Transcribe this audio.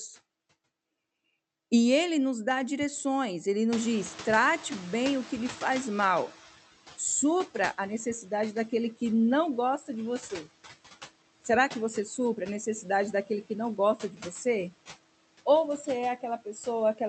E ele nos dá direções, ele nos diz: trate bem o que lhe faz mal, supra a necessidade daquele que não gosta de você. Será que você supra a necessidade daquele que não gosta de você? Ou você é aquela pessoa, aquela